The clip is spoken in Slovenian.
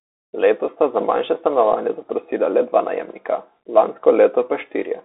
Letos sta za manjše stanovanje zaprosila le dva najemnika, lansko leto pa štirje.